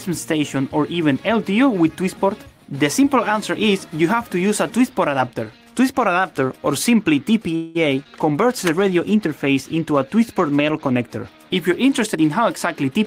station or even LTU with Twistport? The simple answer is, you have to use a Twistport adapter. Twistport adapter, or simply TPA, converts the radio interface into a Twistport metal connector. If you're interested in how exactly